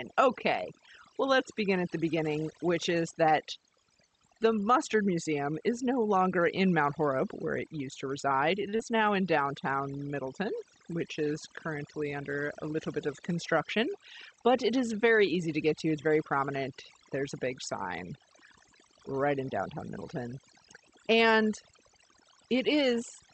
Okay. Well, let's begin at the beginning, which is that the Mustard Museum is no longer in Mount Horeb, where it used to reside. It is now in downtown Middleton, which is currently under a little bit of construction, but it is very easy to get to. It's very prominent. There's a big sign right in downtown Middleton. And it is